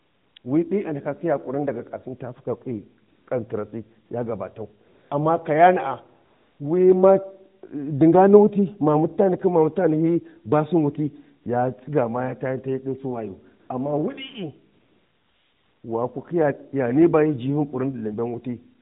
wi di a ndaka khiya kurrini daga kassin ta faka kw ikan tirasi ya ga ba tau amma Kayani a wima dingani wuti mamuti tana khin mamuti tana basin wuti ya tsiga ma yata yantahyiyi wayu amma ba hyi ji huyun kurrini Ghani ma ba hyi ji hyun kurrini di lthaben wuti